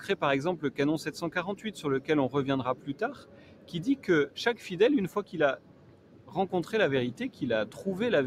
par exemple le canon 748 sur lequel on reviendra plus tard, qui dit que chaque fidèle, une fois qu'il a rencontré la vérité, qu'il a trouvé la